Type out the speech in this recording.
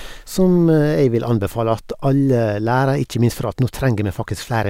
Som jeg vil anbefale at alle lærer, ikke minst for at nå trenger vi faktisk flere